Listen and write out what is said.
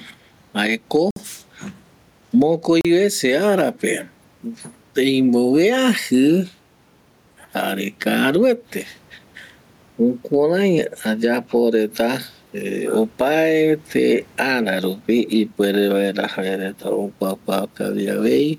jaeko mokoi vese arape ndeimbonviaji jare karuete jukurei ayapo reta opaete arape ipuere vaera okuakua reta